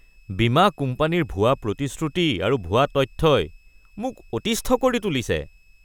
বীমা কোম্পানীৰ ভুৱা প্ৰতিশ্ৰুতি আৰু ভুৱা তথ্যই মোক অতিষ্ঠ কৰি তুলিছে।